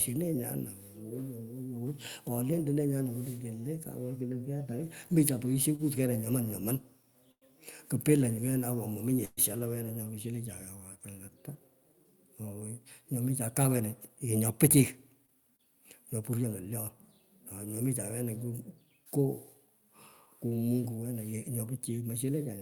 nee nyana, owei, owoi owoi, oo, lentene nyana wole kau nyana, kulo atae micha peisheut kena nyoman nyoman kubila nyu kena, owo mominye shala wena nyo koshelecha ko ata, owoi. Nyo micha kau wena nyo pichiy, nyo poryo ng’olyon, aai. Nyo micha wena nyo mungu wena ye nyo pichiy, moshechanye